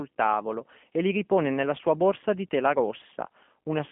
tavolo e li ripone nella sua borsa di tela rossa, una